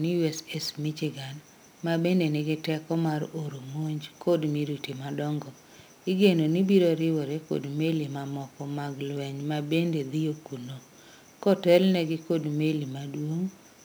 ni USS Michigan, ma bende nigi teko mar oro monj kod miruti madongo, igeno ni biroriwore kod meli mamoko mag lweny mabende dhiyo kuno, kotelnegi kod meli maduong